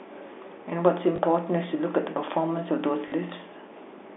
and what's important is to look at the performance of those lifts